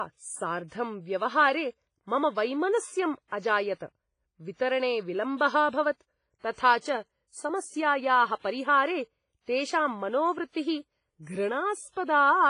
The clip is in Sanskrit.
सार्धं व्यवहारे मम वैमनस्यं अजायत, वितरणे विलम्बः अभवत्, तथा च समस्यायाः परिहारे तेषां मनोवृत्तिः घृणास्पदा